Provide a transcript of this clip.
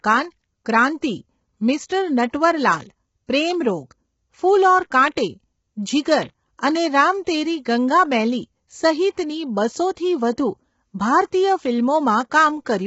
મકાન, ક્રાંતિ, મિસ્ટર નટવરલાલ, પ્રેમ રોગ, ફૂલ ઔર કાંટે, જીગર અને રામ તેરી ગંગા મૈલી સહિતની બસોથી વધુ ભારતીય ફિલ્મોમાં કામ કર્યું